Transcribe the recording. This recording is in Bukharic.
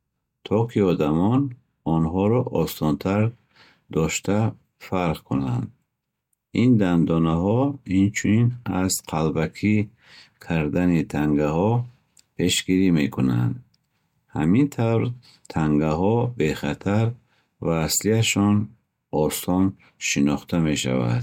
то ки одамон онҳоро осонтар дошта, фарқ кунанд. Ин дандонаҳо инчунин аз қалбакӣ кардани тангаҳо пешгирӣ мекунанд. Ҳамин тавр, тангаҳо бехатар ва аслиашон осон шинохта мешаванд.